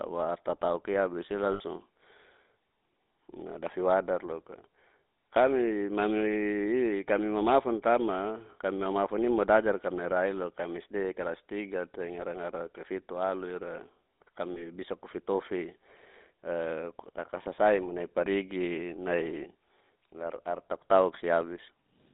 wa ar ta tauk iabis i langsung na dafiwadar loka kami mami i kami mamafun tama kami mamafun i mo dajar kami nai ra iloka kami sd kalas tiga te ngarak ngarak vitu alu ira kami bisa kufitofi e akasasai nai mu parigi nai ar ar tauk tauk siabis